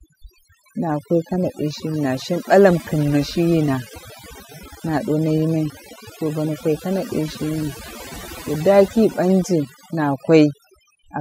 na koi kanadi shimi na shen bala mi kinno shi yina na duwono yimai to bono kai kanadi shimi to da ki ɓanje na koi a